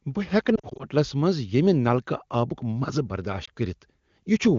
بہٕ ہیٚکہٕ نہٕ ہوٹلس منٛز ییمِہ نلکہٕ آبک مزٕ برداشت کٔرتھ، یہ چھ